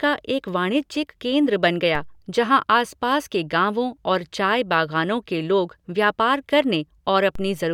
का एक वाणिज्यिक केंद्र बन गया जहाँ आसपास के गाँवों और चाय बागानों के लोग व्यापार करने और अपनी